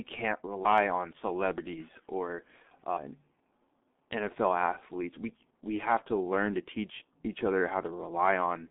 can't rely on celebrities or uh, NFL athletes. We we have to learn to teach each other how to rely on